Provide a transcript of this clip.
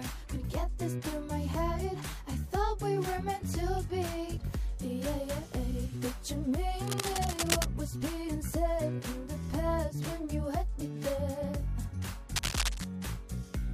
Couldn't get this through my head. I thought we were meant to be. Yeah, yeah, yeah. But you mean it, what was being said in the past when you had me there.